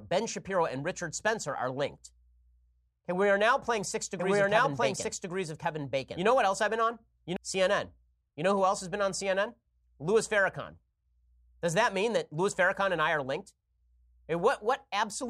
Ben Shapiro and Richard Spencer are linked. Okay, we are now playing Six Degrees of Kevin Bacon. You know what else I've been on? CNN. You know who else has been on CNN? Louis Farrakhan. Does that mean that Louis Farrakhan and I are linked? What, what absolute